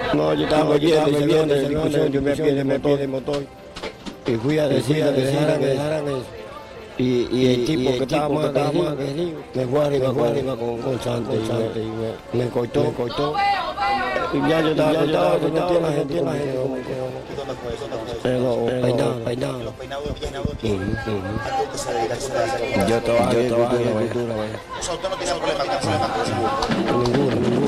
No, yo estaba bebiendo y se me la discusión, yo me pide el motor y fui a decirle que dejaran eso. Y, y el tipo que estaba más agresivo me fue arriba con, Sante y me, cortó. No veo, no veo. Eh, ya yo estaba cortado, se metía en la gente como que no me cortó. ¿Y dónde fue eso entonces? En los peinados. ¿En los peinados de Villarriba? ¿A qué usted se dedica? ¿A qué usted hace? Yo trabajo aquí en Cultura, vaya. O sea, usted no tiene problema con esa gente, ninguno.